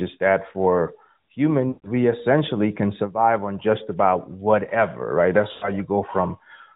is that for humans, we essentially can survive on just about whatever, right? That's you go from